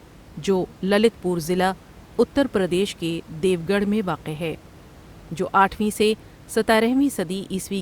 جو للت پور ضلع، اتر پردیش کے دیوگڑھ میں واقع ہے جو اٹھ ویں سے ستارہ ویں صدی عیسوی